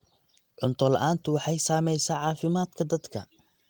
Cunto la'aantu waxay saamaysaa caafimaadka dadka.